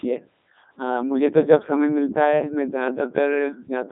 है आ, मुझे तो जब समय मिलता है मैं ज़्यादातर या तो